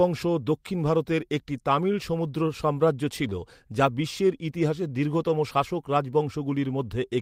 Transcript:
দক্ষিণ ভারতের একটি তামিল সমুদ্র সাম্রাজ্য ছিল, যা বিশ্বের ইতিহাসে দীর্ঘতম শাসক রাজবংশগুলির মধ্যে